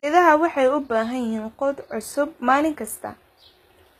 Idaha waxay u baahan yihiin quud cusub maalin kasta.